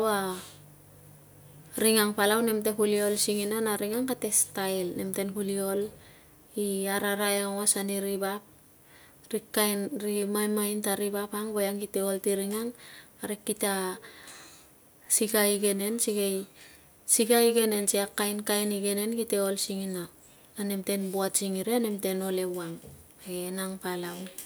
a ring ang palau nemte kuli ol singina na ring anng kate style. Nem ten kuli ol i ararai aungos ani ri vap, ri kain ri mamain ta ri vap ang voiang kite ol ti ring ang. Parik kita sikei a igenen, sikei a igenen, sikei a kainkain igenen kite ol singina na nem ten buat singiria, nem ten ol ewang. E, nanga palau.